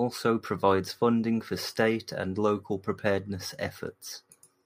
also provides funding for state and local preparedness efforts.